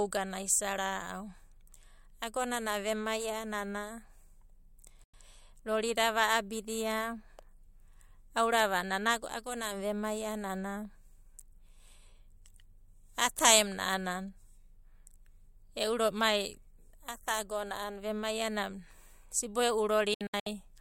bouganai isa ra'au. Agonanai vemai a'ana, rorida va'abidia, aurava a'ana agonana vemai a'ana, a'a taem na mai a'a agona vemai sibo e'u rorinai.